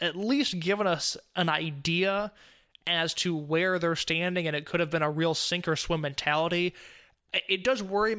at least given us an idea as to where they're standing and it could have been a real sink or swim mentality it does worry